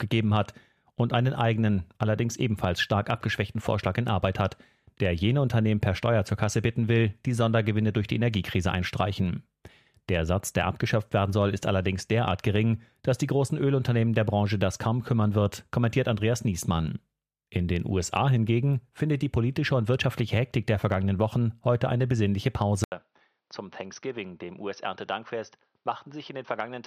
aufgegeben hat und einen eigenen, allerdings ebenfalls stark abgeschwächten Vorschlag in Arbeit hat, der jene Unternehmen per Steuer zur Kasse bitten will, die Sondergewinne durch die Energiekrise einstreichen. Der Satz, der abgeschafft werden soll, ist allerdings derart gering, dass die großen Ölunternehmen der Branche das kaum kümmern wird, kommentiert Andreas Niesmann. In den USA hingegen findet die politische und wirtschaftliche Hektik der vergangenen Wochen heute eine besinnliche Pause. Zum Thanksgiving, dem US-Erntedankfest, machten sich in den vergangenen